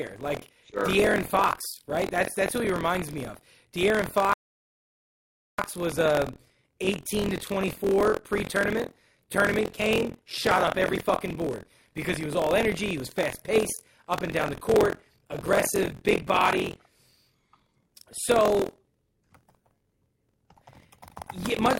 Like sure. De'Aaron Fox, right? That's that's who he reminds me of. De'Aaron Fox was a 18 to 24 pre-tournament. Tournament came, shot up every fucking board because he was all energy, he was fast paced, up and down the court, aggressive, big body. So yeah, Michael